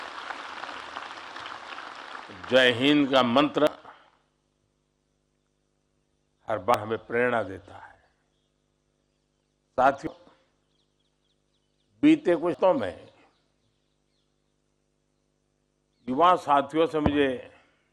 जय हिंद का मंत्र हर हमें प्रेरणा देता है साथियों बीते कुछ हफ्तों में युवा साथियों से मुझे